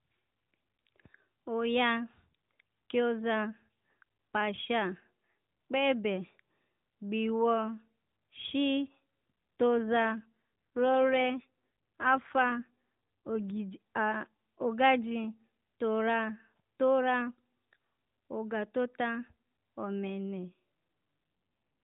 Oya, kyoza, pasha, kpebe, gbiwo, shi, toza, rore, afa, ogiji-ogaji, tora-tora, oga tota, omene.